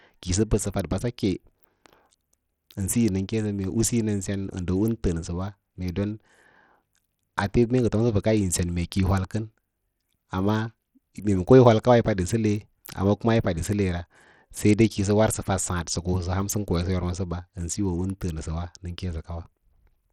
kiyi sə bədə, sə fad ɓasa ke ən siya nə kêêsə u siyo nən sen ən un təə nə wa don ate mee ngə tom bəkan yín kem kiyi hol kən amma maima ko yí hol kawaí yi fad yí sə, saí kuma yi yau faɗa kíyi war sə fad saãd so kosə a har sə kosəɓa ən siyo bən təə nəsə ba.